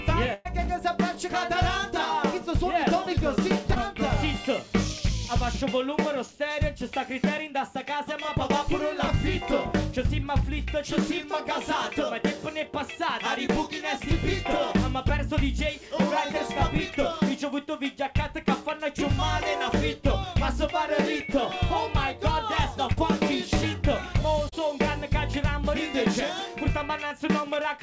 Sabe que é que essa prática taranta Isto sono yeah. tonico si tanta Zitto Abbascio volume, stereo C'è sta criterio in da sta casa ma papà pure l'affitto Ci si afflitto, ci si ma casato Ma il tempo ne è passato, a ribuchi ne è stipito Ma perso DJ, un rider scapito Di giovutto vi giaccato che fanno un male in affitto pară rită Oh my god, that's the fucking shit o îngană ca n-am mărit de ce? Curta mana să nu măra